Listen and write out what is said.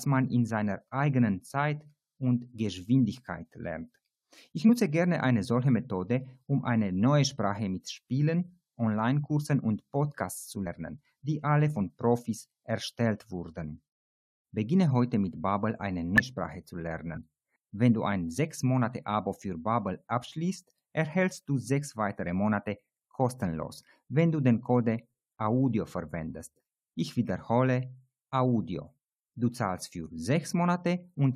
man in seiner eigenen Zeit und Geschwindigkeit lernt. Ich nutze gerne eine solche Methode, um eine neue Sprache mit Spielen Online-Kursen und Podcasts zu lernen, die alle von Profis erstellt wurden. Beginne heute mit Babbel eine neue Sprache zu lernen. Wenn du ein 6 Monate Abo für Babbel abschließt, erhältst du 6 weitere Monate kostenlos, wenn du den Code AUDIO verwendest. Ich wiederhole AUDIO. Du zahlst für 6 Monate und